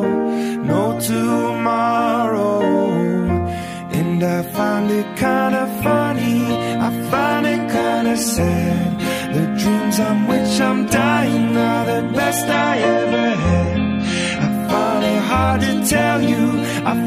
no tomorrow And I find it kinda funny I find it kinda sad The dreams on which I'm dying are the best I ever I